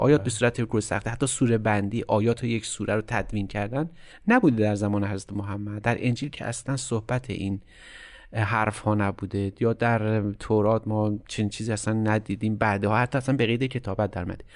آیات بله. به صورت سخته حتی سوره بندی آیات یک سوره رو تدوین کردن نبوده در زمان حضرت محمد در انجیل که اصلا صحبت این حرف ها نبوده یا در تورات ما چنین چیزی اصلا ندیدیم بعدها حتی اصلا به قید کتابت در مده.